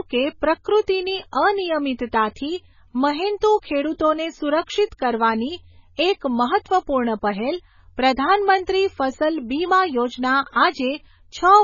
કે પ્રકૃતિની અનિયમિતતાથી મહેનતુ ખેડૂતોને સુરક્ષિત કરવાની એક મહત્ત્વપૂર્ણ પહેલ, પ્રધાનમંત્રી ફસલ બીમા યોજના આજે છ